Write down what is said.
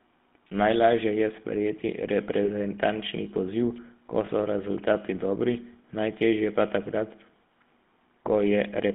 Najlažje je sprejeti reprezentančni poziv, ko so rezultati dobri, najtežje pa takrat, ko je